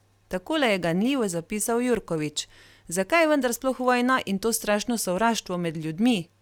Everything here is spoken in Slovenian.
Takole je ganljivo zapisal Jurkovič: "Zakaj je vendar sploh vojna in to strašno sovraštvo med ljudmi?